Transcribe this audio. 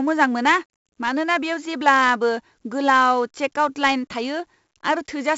मोजां मोना मानोना बेयाव जेब्लाबो गोलाव चेकआउट लाइन थायो आरो थोजासे